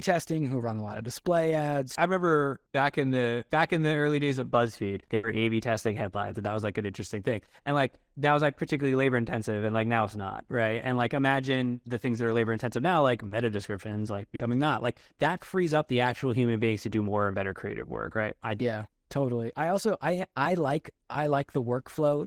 testing, who run a lot of display ads. I remember back in the back in the early days of BuzzFeed, they were A/B testing headlines, and that was like an interesting thing. And like that was like particularly labor intensive, and like now it's not, right? And like imagine the things that are labor intensive now, like meta descriptions, like becoming not like that frees up the actual human beings to do more and better creative work, right? I yeah. Totally. I also I I like I like the workflow